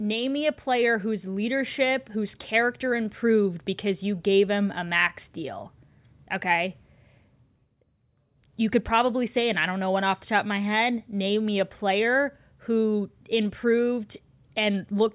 Name me a player whose leadership, whose character improved because you gave him a max deal. Okay. You could probably say, and I don't know one off the top of my head, name me a player who improved and look